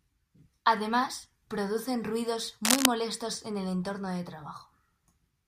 Además, producen ruidos muy molestos en el entorno de trabajo.